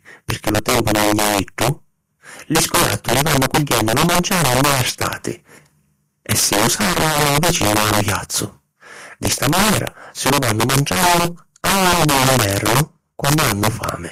pirchì lu tempu nun è iddu, li scojàttuli vannu cugghiennu lu manciari nni la stati e si lu sàrvanu vicinu a lu jazzu. Di sta manera si lu vannu manciannu anchi nni lu nvernu quannu hannu fami.